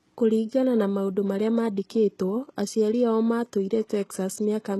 Kũringana na maũndũ marĩa maandĩkĩtwo, aciari acio matũire Texas mĩaka